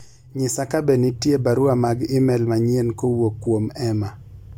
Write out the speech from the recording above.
nyisa kabe nitie barua mag email manyien kowuok kuom Emma